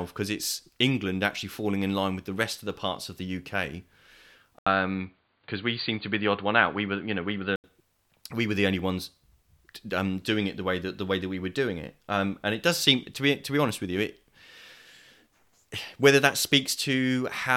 because it's England actually falling in line with the rest of the parts of the UK, because um, we seem to be the odd one out. We were, you know, we were the we were the only ones um, doing it the way that the way that we were doing it. Um, and it does seem to be to be honest with you, it whether that speaks to how